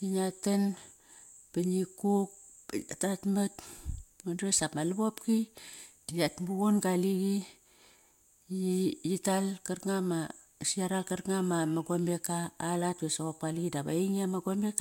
ngia tan ba ngi kuk, ngiat tatman ngan dras dap ma lavopki di yat muqun kaliqi, kital karkanga ma, si yaral karkanga ma gomeka alat va soqopka kali, dap ainge ma gomeka